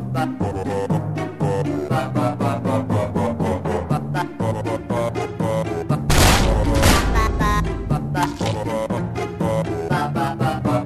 that